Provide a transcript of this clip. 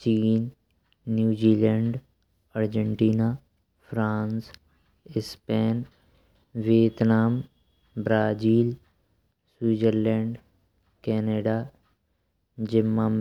चीन, New Zealand, Argentina, France, Spain, Vietnam, Brazil, Switzerland, Canada, Zimbabwe,